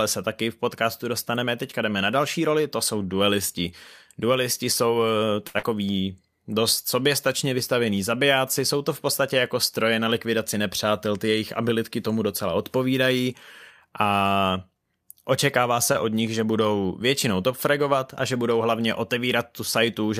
se taky v podcastu dostaneme, teďka jdeme na další roli, to jsou duelisti. Duelisti jsou eh, takový dost soběstačně vystavený zabijáci, jsou to v podstatě jako stroje na likvidaci nepřátel, ty jejich abilitky tomu docela odpovídají a očekává se od nich, že budou většinou topfragovat a že budou hlavně otevírat tu sajtu, že